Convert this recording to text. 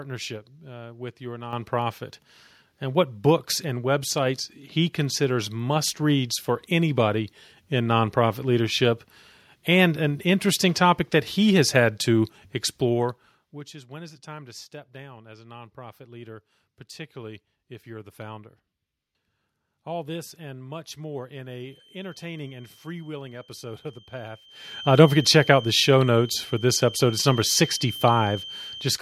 partnership uh, with your nonprofit and what books and websites he considers must reads for anybody in nonprofit leadership, and an interesting topic that he has had to explore which is when is it time to step down as a nonprofit leader, particularly if you're the founder? All this and much more in a entertaining and freewheeling episode of The Path. Uh, don't forget to check out the show notes for this episode. It's number 65. Just